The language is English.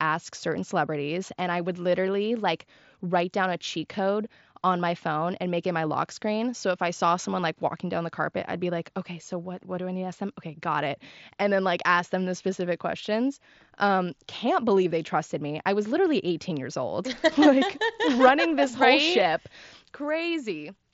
ask certain celebrities. And I would literally like write down a cheat code on my phone and make it my lock screen. So if I saw someone like walking down the carpet, I'd be like, okay, so what what do I need to ask them? Okay, got it. And then like ask them the specific questions. Um, can't believe they trusted me. I was literally 18 years old, like running this whole right? ship. Crazy.